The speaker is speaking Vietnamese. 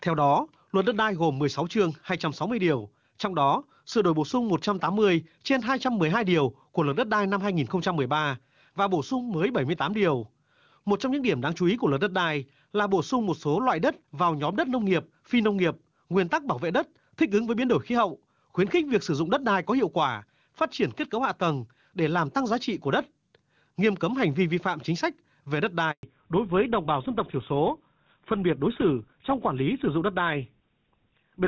Theo đó, luật đất đai gồm 16 chương 260 điều, trong đó sửa đổi bổ sung 180 trên 212 điều của luật đất đai năm 2013 và bổ sung mới 78 điều. Một trong những điểm đáng chú ý của luật đất đai là bổ sung một số loại đất vào nhóm đất nông nghiệp, phi nông nghiệp, nguyên tắc bảo vệ đất, thích ứng với biến đổi khí hậu, khuyến khích việc sử dụng đất đai có hiệu quả, phát triển kết cấu hạ tầng để làm tăng giá trị của đất, nghiêm cấm hành vi vi phạm chính sách về đất đai đối với đồng bào dân tộc thiểu số phân biệt đối xử trong quản lý sử dụng đất đai. Bên